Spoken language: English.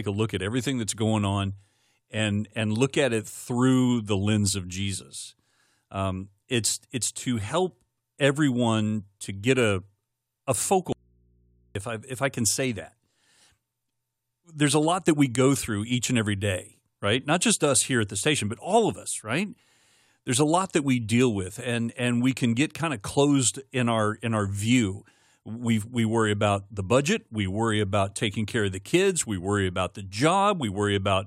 a look at everything that's going on and and look at it through the lens of Jesus. Um, it's it's to help everyone to get a a focal if I if I can say that. There's a lot that we go through each and every day, right? Not just us here at the station, but all of us, right? There's a lot that we deal with, and and we can get kind of closed in our in our view we we worry about the budget, we worry about taking care of the kids, we worry about the job, we worry about